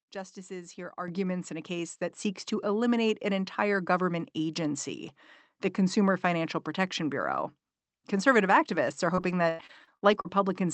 Justices hear arguments in a case that seeks to eliminate an entire government agency, the Consumer Financial Protection Bureau. Conservative activists are hoping that, like Republicans